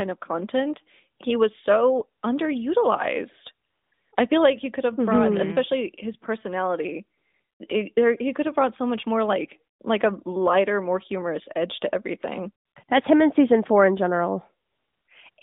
of content, he was so underutilized. I feel like he could have brought, mm-hmm. especially his personality. It, there, he could have brought so much more like like a lighter, more humorous edge to everything. That's him in season four in general.